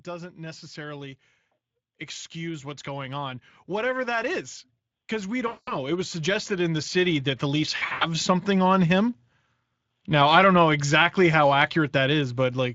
doesn't necessarily excuse what's going on, whatever that is, because we don't know. It was suggested in the city that the Leafs have something on him. Now, I don't know exactly how accurate that is, but like